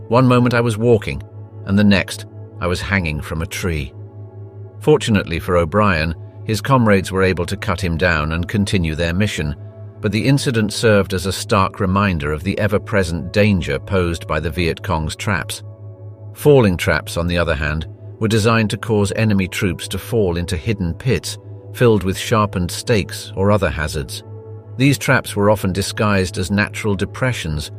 One moment I was walking, and the next I was hanging from a tree. Fortunately for O'Brien, his comrades were able to cut him down and continue their mission, but the incident served as a stark reminder of the ever present danger posed by the Viet Cong's traps. Falling traps, on the other hand, were designed to cause enemy troops to fall into hidden pits filled with sharpened stakes or other hazards. These traps were often disguised as natural depressions